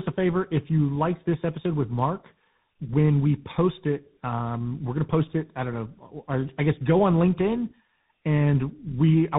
us a favor if you liked this episode with Marc, when we post it, um, we're going to post it. I don't know. Or I guess go on LinkedIn, and we. I